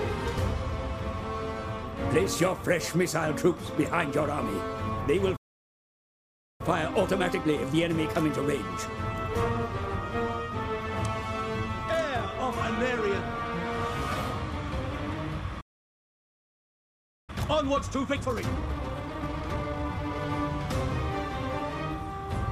Place your fresh missile troops behind your army. They will fire automatically if the enemy come into range. Heir of Aenarion, Onwards to victory!